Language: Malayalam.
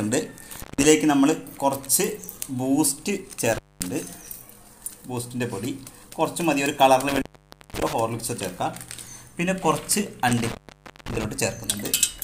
ഇതിലേക്ക് നമ്മൾ കുറച്ച് ബൂസ്റ്റ് ചേർക്കുന്നുണ്ട് ബൂസ്റ്റിൻ്റെ പൊടി കുറച്ച് മതി ഒരു കളറിന് ഹോർലിക്സോ ചേർക്കാം പിന്നെ കുറച്ച് ഇതിലോട്ട് ചേർക്കുന്നുണ്ട്